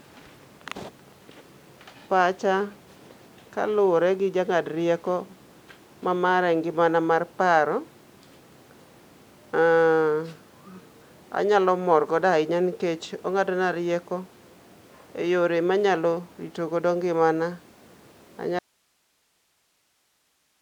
Pacha kaluwore gi jang'ad rieko mamara e ngimana mar paro, anyalo morgodo ahinya nikech ong'adona rieko e yore manyalo ritogodo ngimana, anyalo